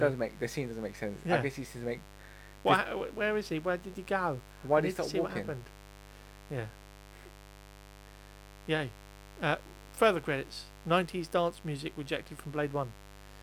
does make the scene doesn't make sense. Yeah. I guess he's to make. Why, where is he? Where did he go? Why did he stop see walking? What happened. Yeah. Yay. Uh, further credits: '90s dance music rejected from Blade One.